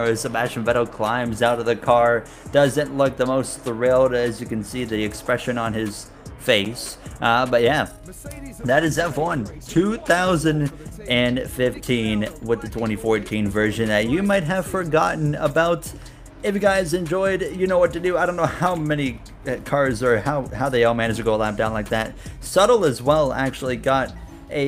is Sebastian Vettel climbs out of the car. Doesn't look the most thrilled, as you can see the expression on his face. Uh, but yeah, that is F1 2015 with the 2014 version that you might have forgotten about. If you guys enjoyed, you know what to do. I don't know how many uh, cars or how, how they all managed to go a lap down like that. Sutil as well actually got a